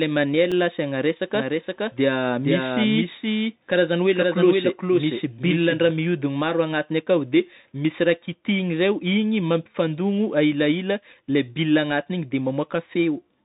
le manuel asiagna resaka dia misy karazagna oe lakolôsy, misy billen-draha mihodigny maro agnatiny akao de misy rah kitihigny zaio, igny mampifandogno aila aila lay bille agnatiny igny de mamôaka feo.